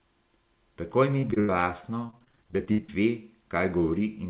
Takoj mi je bilo jasno, da tip ve, kaj govori in